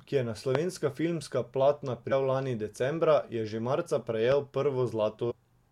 ki je na slovenska filmska platna prišel lani decembra, je že marca prejel prvo zlato